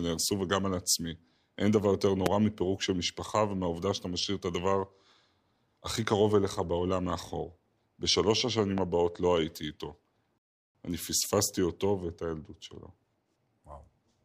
שנהרסו וגם על עצמי. אין דבר יותר נורא מפירוק של משפחה ומהעובדה שאתה משאיר את הדבר הכי קרוב אליך בעולם מאחור. בשלוש השנים הבאות לא הייתי איתו. אני פספסתי אותו ואת הילדות שלו.